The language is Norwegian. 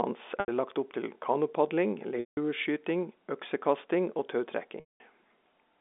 hans det lagt opp til kanopadling, leirdueskyting, øksekasting og tautrekking.